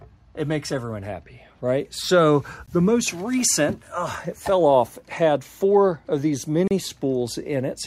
It makes everyone happy right? So the most recent, uh, it fell off, had four of these mini spools in it. So